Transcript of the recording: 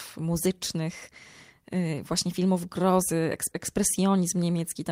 muzycznych Y, właśnie filmów grozy, ekspresjonizm niemiecki tam